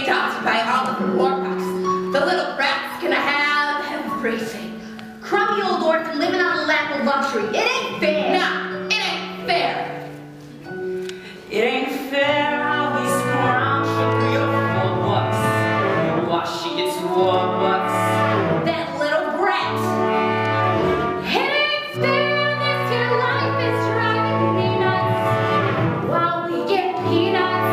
adopted by Oliver Warbucks. The little brat's gonna have everything. Crummy old orphan living on the lap of luxury. It ain't fair. Nah, it ain't fair. It ain't